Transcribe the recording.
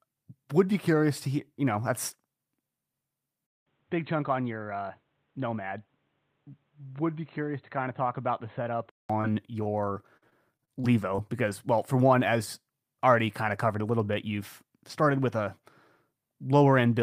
would be curious to hear. You know, that's big chunk on your uh, Nomad would be curious to kind of talk about the setup on your Levo because, well, for one, as already kind of covered a little bit, you've started with a lower end